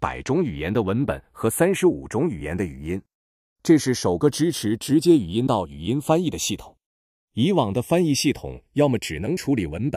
百种语言的文本和三十五种语言的语音。这是首个支持直接语音到语音翻译的系统。以往的翻译系统要么只能处理文